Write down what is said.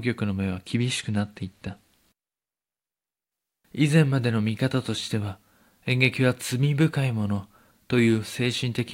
局の目は厳しくなっていった。以前までの見方としては、演劇は罪深いものという精神的